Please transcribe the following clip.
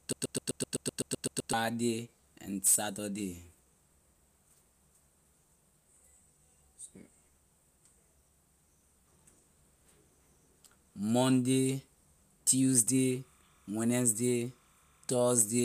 friday and saturday monday tuesday wednesday thursday